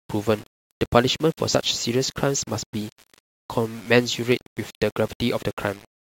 proven the punishment for such serious crimes must be commensurate with the gravity of the crime